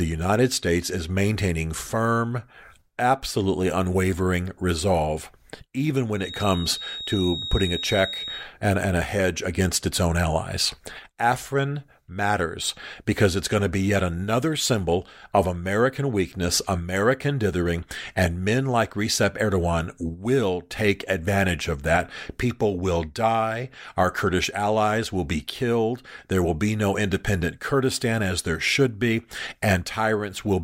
United States is maintaining firm absolutely unwavering resolve even when it comes to putting a check and, and a hedge against its own allies. Afrin matters because it's going to be yet another symbol of American weakness, American dithering, and men like Recep Erdogan will take advantage of that. People will die. Our Kurdish allies will be killed. There will be no independent Kurdistan as there should be, and tyrants will